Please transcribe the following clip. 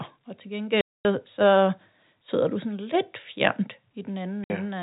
og til gengæld så, så sidder du sådan lidt fjernt i den anden ja. ende